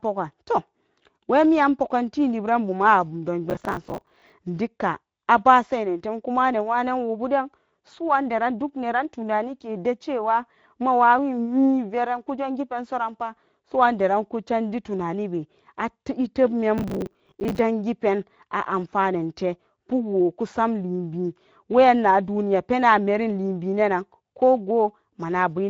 apogan, toh wemi an pogan tinibranbuma abumdon basaso indigka abasenen temkuma newanenwobudan suwanderan tunanike deciwa mawawin me veren ku jangipensoranpa suwan derak ku canji tunanibe iteb membu ijangi pen a'anfanente, pukwo kusmalibi weyan naduniga penan a merin libinenan ko go manabu